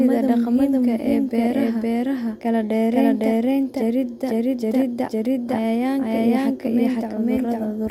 mid ah dhaqamada muhiimka ah ee beeraha: kala dheeraynta, jaridda jaridda, cayayaanka iyo xakamaynta